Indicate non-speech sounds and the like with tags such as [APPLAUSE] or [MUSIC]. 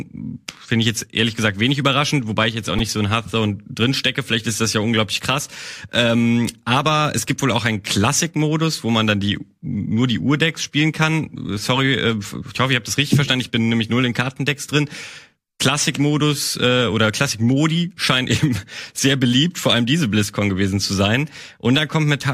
Finde ich jetzt ehrlich gesagt wenig überraschend, wobei ich jetzt auch nicht so in Hearthstone drin stecke. Vielleicht ist das ja unglaublich krass. Ähm, aber es gibt wohl auch einen Classic-Modus, wo man dann die nur die Urdecks spielen kann. Sorry, äh, ich hoffe, ihr habt das richtig verstanden. Ich bin nämlich null in Kartendecks drin. Classic-Modus äh, oder Classic-Modi scheint eben [LAUGHS] sehr beliebt, vor allem diese BlizzCon gewesen zu sein. Und dann kommt mit